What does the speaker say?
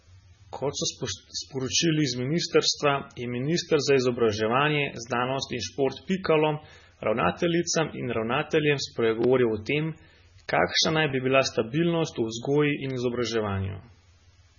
Kot so sporočili iz ministrstva, je minister za izobraževanje, znanost in šport Pikalo ravnateljicam in ravnateljem spregovoril o tem, kakšna naj bi bila stabilnost v vzgoji in izobraževanju.